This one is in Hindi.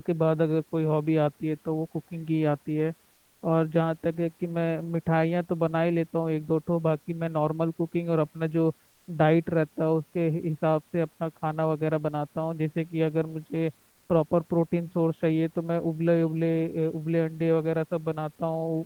के बाद अगर कोई हॉबी आती है तो वो कुकिंग ही आती है और जहाँ तक है कि मैं मिठाइयाँ तो बना ही लेता हूँ एक दो ठो बाकी मैं नॉर्मल कुकिंग और अपना जो डाइट रहता है उसके हिसाब से अपना खाना वगैरह बनाता हूँ जैसे कि अगर मुझे प्रॉपर प्रोटीन सोर्स चाहिए तो मैं उबले उबले अ, उबले अंडे वगैरह सब बनाता हूँ